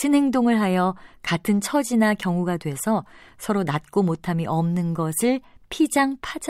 행동을 하여 같은 처지나 경우가 돼서 서로 낮고 못함이 없는 것을 피장